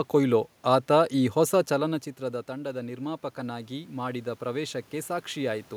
Coelho ಆತ ಈ ಹೊಸ ಚಲನಚಿತ್ರದ ತಂಡದ ನಿರ್ಮಾಪಕನಾಗಿ ಮಾಡಿದ ಪ್ರವೇಶಕ್ಕೆ ಸಾಕ್ಷಿಯಾಯಿತು.